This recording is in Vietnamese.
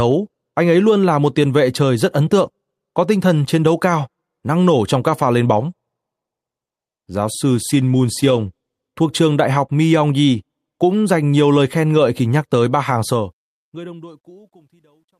đấu, anh ấy luôn là một tiền vệ trời rất ấn tượng, có tinh thần chiến đấu cao, năng nổ trong các pha lên bóng. Giáo sư Shin Moon Seong thuộc trường đại học Myung cũng dành nhiều lời khen ngợi khi nhắc tới Ba Hàng so người đồng đội cũ cùng thi đấu trong màu áo